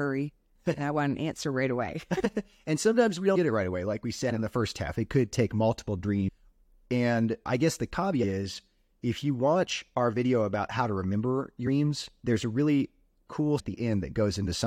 hurry and I want an answer right away. and sometimes we don't get it right away, like we said in the first half. It could take multiple dreams. And I guess the caveat is if you watch our video about how to remember your dreams, there's a really cool at the end that goes into some